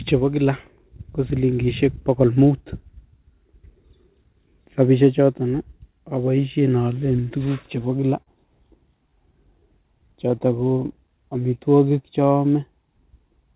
chebo kila kosilingisiek bogol mut, rapisiek choton oboisien oolen tuguk chebo kila choton ko amitwogik choome,